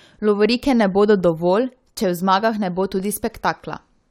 Lovorike ne bodo dovolj, če v zmagah ne bo tudi spektakla.